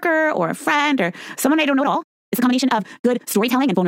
or a friend or someone I don't know at all. It's the combination of good storytelling and